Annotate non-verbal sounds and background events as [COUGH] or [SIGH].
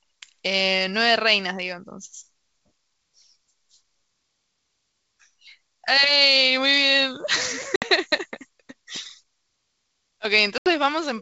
eh, nueve reinas, digo entonces. ¡Ey! Muy bien. [LAUGHS] Ok, entonces vamos